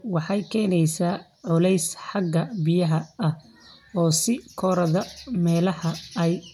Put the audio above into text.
waxay keenaysaa culays xagga biyaha ah oo sii kordha meelaha ay